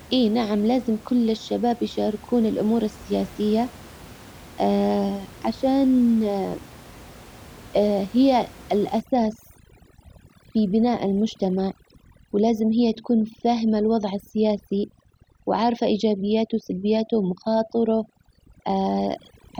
اي نعم لازم كل الشباب يشاركون الامور السياسية عشان هي الاساس في بناء المجتمع. ولازم هي تكون فاهمة الوضع السياسي. وعارفة ايجابياته وسلبياته ومخاطره